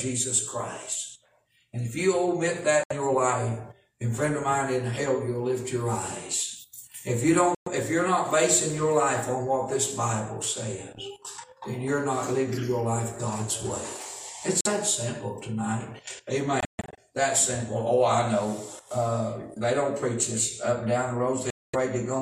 Jesus Christ. And if you omit that your life, then friend of mine in hell, you'll lift your eyes. If you don't, if you're not basing your life on what this Bible says, then you're not living your life God's way. It's that simple tonight. Amen. That simple. Oh, I know. Uh, they don't preach this up and down the roads. They're afraid they're going